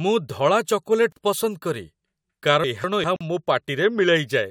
ମୁଁ ଧଳା ଚକୋଲେଟ୍ ପସନ୍ଦ କରେ କାରଣ ଏହା ମୋ ପାଟିରେ ମିଳାଇଯାଏ